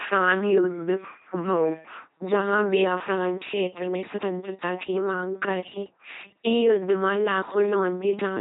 युद्ध भाओ। जहां बियाफ्रन क्षेत्र ने स्वतंत्रता की मांग करी। ई युद्ध मा लाखों लोगन की जान